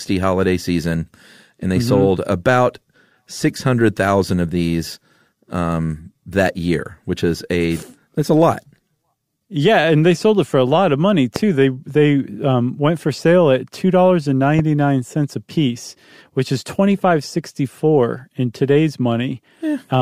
holiday season. And they mm-hmm. sold about 600,000 of these um, that year, which is a that's a lot. Yeah, and they sold it for a lot of money too. They they um, went for sale at two dollars and ninety nine cents a piece, which is twenty five sixty four in today's money. Yeah.